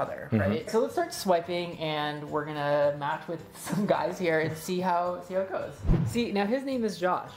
other, mm-hmm. right? So let's start swiping and we're gonna match with some guys here and see how, see how it goes. See, now his name is Josh.